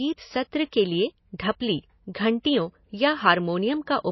सत्र के लिए ढपली, घंटियों या हारमोनियम का